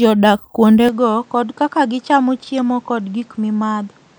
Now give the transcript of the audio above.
odak kuondego kod kaka gichamo chiemo kod gik mimadho.